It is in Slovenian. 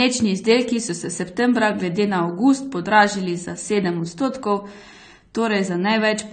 Mlečni izdelki so se septembra glede na avgust podražili za sedem odstotkov, torej za največ